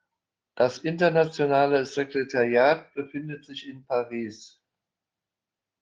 Das internationale Sekretariat befindet sich in Paris.